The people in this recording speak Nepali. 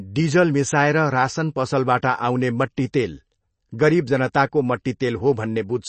डिजल मिसाएर रासन पसलबाट आउने मट्टितेल 'गरिब जनताको मट्टितेल हो' भन्ने